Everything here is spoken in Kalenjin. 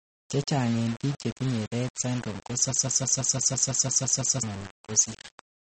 chechang en biik chetinyei rett syndrome kosobei anan kosir